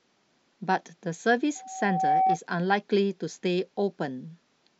but the service centre is unlikely to stay open